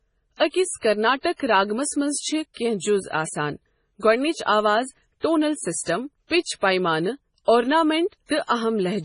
أکِس کرناٹک راگَمس منٛز چھِ کینٛہہ جُز آسان گۄڈنِچ آواز، ٹونل سسٹم، پچ، پیمانہٕ، اورنامنٹ، تہٕ اَہم لہجہٕ